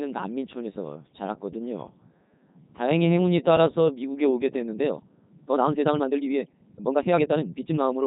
있는 난민촌에서 자랐거든요. 다행히 행운이 따라서 미국에 오게 됐는데요. 더 나은 세상을 만들기 위해 뭔가 해야겠다는 빚진 마음으로